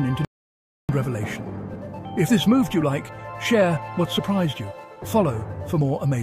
into and revelation? If this moved you like, share what surprised you. Follow for more amazing